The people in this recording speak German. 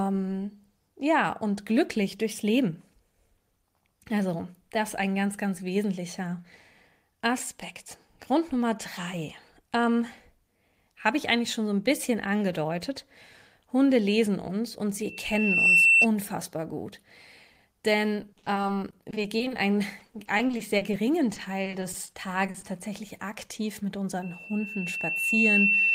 ähm, ja, und glücklich durchs Leben. Also, das ist ein ganz, ganz wesentlicher Aspekt. Grund Nummer drei. Ähm, Habe ich eigentlich schon so ein bisschen angedeutet. Hunde lesen uns und sie kennen uns unfassbar gut. Denn ähm, wir gehen einen eigentlich sehr geringen Teil des Tages tatsächlich aktiv mit unseren Hunden spazieren oder